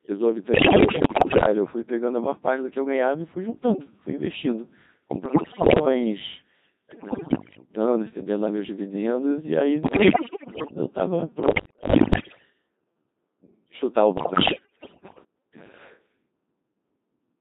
exorbitantemente. Pelo contrário, eu fui pegando a maior parte do que eu ganhava e fui juntando, fui investindo, comprando ações, é, juntando, recebendo lá meus dividendos. E aí, depois de uns 10 anos, eu estava pronto para chutar o balde.